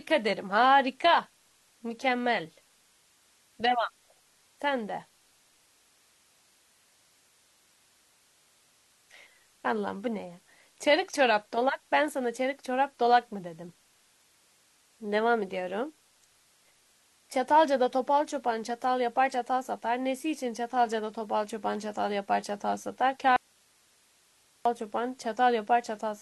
Harika derim. Harika. Mükemmel. Devam. Sen de. Allah'ım bu ne ya? Çarık çorap dolak. Ben sana çarık çorap dolak mı dedim? Devam ediyorum. Çatalca'da topal çoban çatal yapar çatal satar. Nesi için Çatalca'da topal çoban çatal yapar çatal satar. Kârı topal çoban çatal yapar çatal